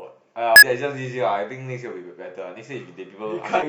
err it's just this year ah I think next year will be be better next year if people ask you